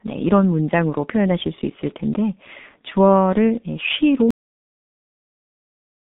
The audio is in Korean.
네, 이런 문장으로 표현하실 수 있을 텐데, 주어를 예, she로